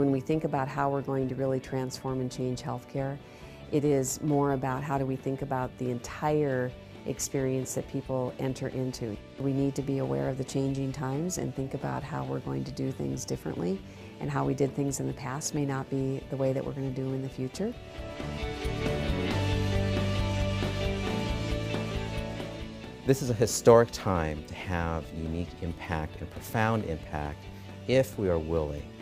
When we think about how we're going to really transform and change healthcare, it is more about how do we think about the entire experience that people enter into. We need to be aware of the changing times and think about how we're going to do things differently and how we did things in the past may not be the way that we're going to do in the future. This is a historic time to have unique impact and profound impact if we are willing